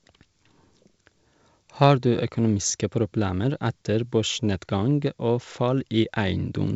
- Har du økonomiske problemer etter børsnedgang og fall i